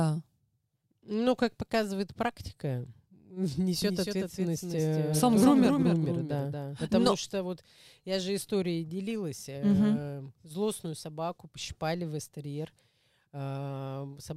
Да. Ну, как показывает практика, несет ответственность э, сам грумер. Грумер, да. Потому Но... что вот я же историей делилась. Угу. Злостную собаку пощипали в эстерьер. А,